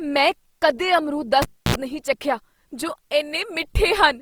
ਮੈਂ ਕਦੇ ਅਮਰੂਦ ਦਾ ਨਹੀਂ ਚੱਖਿਆ ਜੋ ਇੰਨੇ ਮਿੱਠੇ ਹਨ!